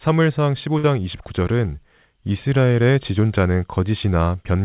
사무엘상 15장 29절은 이스라엘의 지존자는 거짓이나